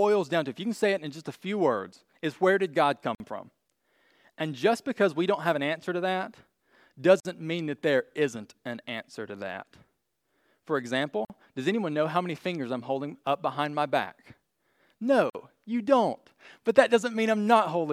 boils down to, if you can say it in just a few words, is where did God come from? And just because we don't have an answer to that doesn't mean that there isn't an answer to that. For example, does anyone know how many fingers I'm holding up behind my back? No, you don't. But that doesn't mean I'm not holding